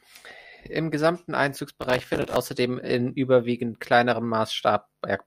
Im gesamten Einzugsbereich findet außerdem in überwiegend kleinerem Maßstab Bergbau